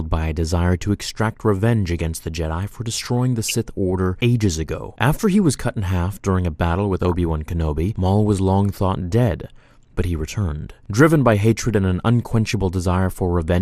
by a desire to extract revenge against the Jedi for destroying the Sith Order ages ago. After he was cut in half during a battle with Obi-Wan Kenobi, Maul was long thought dead, but he returned. Driven by hatred and an unquenchable desire for revenge